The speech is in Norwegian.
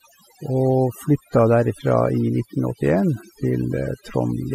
Og flytta derifra i nitten åttien, til Trondhjem.